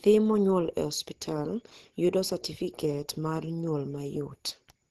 mo nyuol e osiptal yudo satifiket mat nyuol mayot